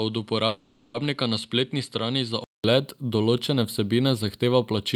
od uporabnika na spletni strani za ogled določene vsebine zahteva plačilo